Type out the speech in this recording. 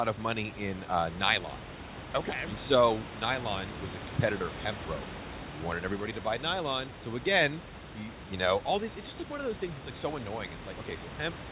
of money in uh, nylon Okay. And so nylon was a competitor of hemp rope, and he wanted everybody to buy nylon. So again, he, you know, all these, it's just like one of those things It's like so annoying. It's like, okay, so hemp